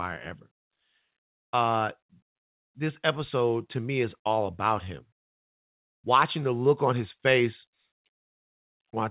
Wire ever. Uh, this episode to me is all about him. Watching the look on his face well, I